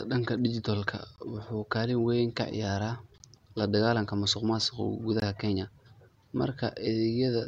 dhanka dijitaalka ah wuxuu kaalin weyn ka ciyaaray la dagaallanka musuqmaasuqa gudaha Kenya. Marka adeegyada